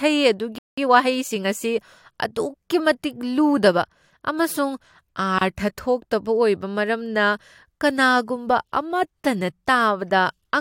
ꯏꯁꯩ ꯑꯗꯨꯒꯤ ꯋꯥꯍꯩꯁꯤꯡ ꯑꯁꯤ ꯑꯗꯨꯛꯀꯤ ꯃꯇꯤꯛ ꯂꯨꯗꯕ ꯑꯃꯁꯨꯡ ꯑꯔꯊ ꯊꯣꯛꯇꯕ ꯑꯣꯏꯕ ꯃꯔꯝꯅ ꯀꯅꯥꯒꯨꯝꯕ ꯑꯃꯠꯇꯅ ꯇꯥꯕꯗ